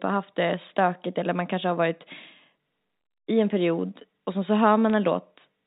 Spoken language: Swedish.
har haft det stökigt eller man kanske har varit i en period och sen så hör man en låt